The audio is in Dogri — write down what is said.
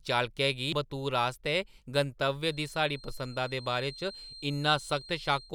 चालकै गी अम्बत्तूर आस्तै गंतव्य दी साढ़ी पसंदा दे बारे च इन्ना सख्त शक